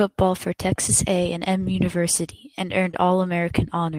football for Texas A and M University, and earned All-American